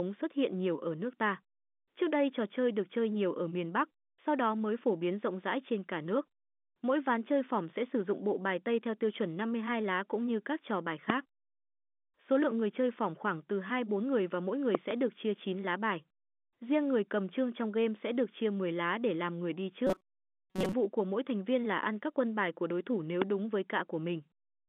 xuất hiện nhiều ở nước ta. Trước đây trò chơi được chơi nhiều ở miền Bắc, sau đó mới phổ biến rộng rãi trên cả nước. Mỗi ván chơi phỏm sẽ sử dụng bộ bài Tây theo tiêu chuẩn 52 lá cũng như các trò bài khác. Số lượng người chơi phỏm khoảng từ 2-4 người và mỗi người sẽ được chia 9 lá bài. Riêng người cầm trương trong game sẽ được chia 10 lá để làm người đi trước. Nhiệm vụ của mỗi thành viên là ăn các quân bài của đối thủ nếu đúng với cạ của mình